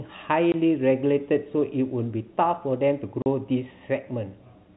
highly regulated so it would be tough for them to grow this segment